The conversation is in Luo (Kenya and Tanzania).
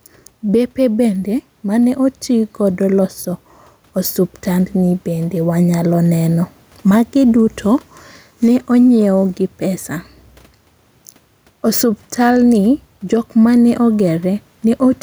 Bepe bende mane oti godo loso osuptandni bende wanyalo neno. Magi duto ne onyiew gi pesa. Osuptalni jok mane ogere ne